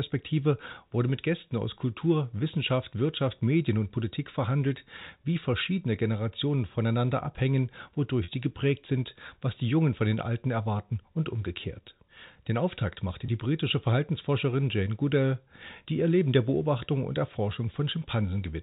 Perspektive wurde mit Gästen aus Kultur, Wissenschaft, Wirtschaft, Medien und Politik verhandelt, wie verschiedene Generationen voneinander abhängen, wodurch sie geprägt sind, was die Jungen von den Alten erwarten und umgekehrt. Den Auftakt machte die britische Verhaltensforscherin Jane Goodell, die ihr Leben der Beobachtung und Erforschung von Schimpansen